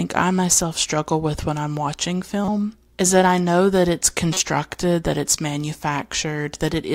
think I myself struggle with when I'm watching film is that I know that it's constructed, that it's manufactured, that it